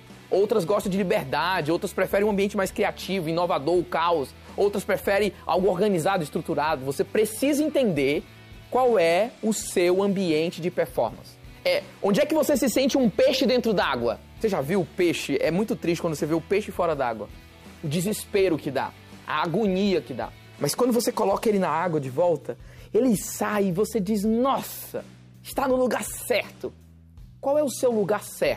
Outras gostam de liberdade, outras preferem um ambiente mais criativo, inovador, o caos. Outras preferem algo organizado, estruturado. Você precisa entender qual é o seu ambiente de performance. É, onde é que você se sente um peixe dentro d'água? Você já viu o peixe? É muito triste quando você vê o peixe fora d'água. O desespero que dá, a agonia que dá. Mas quando você coloca ele na água de volta, ele sai e você diz: Nossa, está no lugar certo. Qual é o seu lugar certo?